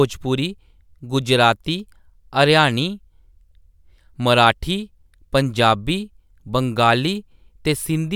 भोजपुरी, गुजराती, हरियाणी, मराठी, पंजाबी, बंगाली ते सिंधी